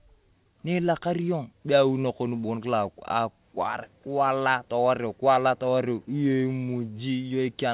nyilakar yong awi nakom bon kilaa akwaar, kiwala towariu, kilauea towariu iyong emoji, iyong